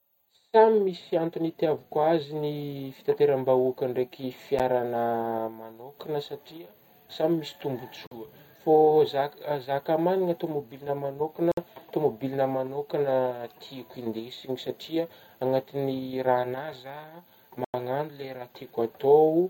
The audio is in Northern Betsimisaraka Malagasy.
Samy misy antogny hitiavako azy gny fitanteram-bahoaka ndraiky fiaragnah manôkagna satria samy misy tombotsoa ,fô za-ka za ka managna tômobilignah manôkagna, tômobilignah manôkagna tiako indesigny satria anatigny raha agnah zah magnano le raha tiako atao